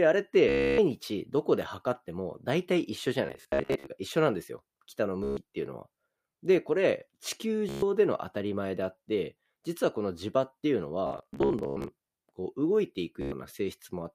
あれって毎日どこで測っても大体一緒じゃないです。大体というか一緒なんですよ。北の向っていうのは。で、これ地球上での当たり前であって、実はこの磁場っていうのはどんどんこう動いていくうな性質もあっ